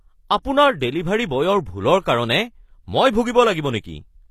আপোনাৰ ডেলিভাৰী বয়ৰ ভুলৰ কাৰণে মই ভূগিব লাগিব নেকি? (গ্ৰাহক)